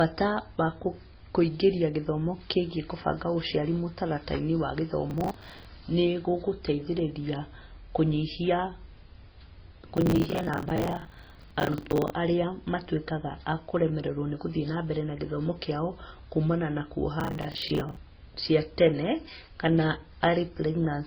Bata wa kũingĩria gĩthomo kĩgiĩ gũbanga ũciari mũtaratara-inĩ wa gĩthomo nĩ gũgũteithĩrĩria, kũnyihia kũnyihia namba ya arutwo arĩa matuĩkaga a kũremererwo nĩ gũthiĩ na mbere na gĩthomo kĩao kuumana na kũoha nda cia tene, kana early pregnancies.